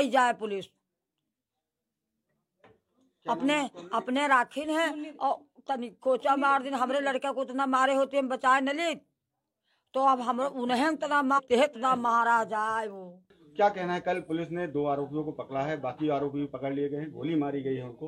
जाए पुलिस अपने अपने राखिन है और तनिक कोचा मार दिन हमारे लड़का को उतना मारे होते हम बचाए नलित तो अब हम उन्हें इतना तो तेह तो इतना मारा जाए वो क्या कहना है कल पुलिस ने दो आरोपियों को पकड़ा है बाकी आरोपी पकड़ लिए गए हैं गोली मारी गई है उनको